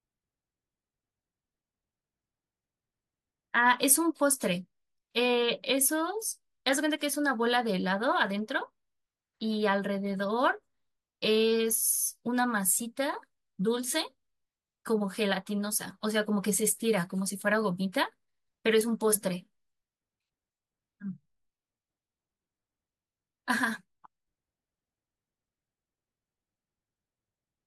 Ah, es un postre. Eh, esos, haz de cuenta que es una bola de helado adentro y alrededor es una masita dulce, como gelatinosa. O sea, como que se estira, como si fuera gomita, pero es un postre. Mm. Ajá.